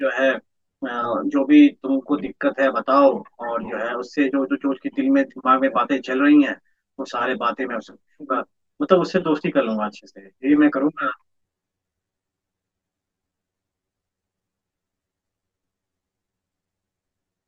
जो है अ, जो भी तुमको दिक्कत है बताओ और जो है उससे जो जो जो उसके दिल में दिमाग में बातें चल रही हैं वो सारे बातें मैं उससे पूछूंगा मतलब उससे दोस्ती कर लूंगा अच्छे से यही मैं करूंगा